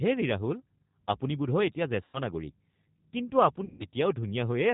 হেৰি ৰাহুল, আপুনি বোধহয় এতিয়া জ্যেষ্ঠ নাগৰিক, কিন্তু আপুনি এতিয়াও ধুনীয়া হৈয়েই